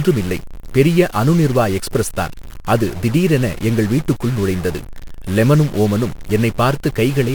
இல்லை பெரிய அநுநிர்வா எக்ஸ்பிரஸ் தான் அது திடீரென எங்கள் வீட்டுக்குள் நுழைந்தது லெமனும் ஓமனும் என்னைப் பார்த்து கைகளை